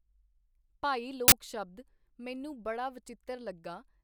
ਭਾਈ-ਲੋਕ ਸ਼ਬਦ ਮੈਨੂੰ ਬੜਾ ਵਚਿੱਤਰ ਲੱਗਾ